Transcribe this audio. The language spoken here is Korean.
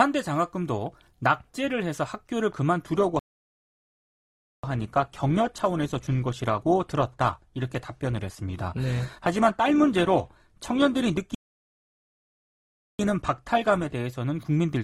부산대 장학금도 낙제를 해서 학교를 그만두려고 하니까 격려 차원에서 준 것이라고 들었다. 이렇게 답변을 했습니다. 네. 하지만 딸 문제로 청년들이 느끼는 박탈감에 대해서는 국민들께